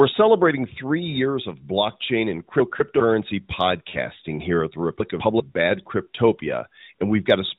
celebrating three years of blockchain and cryptocurrency podcasting here at the Republic of Bad Cryptopia, and we've got a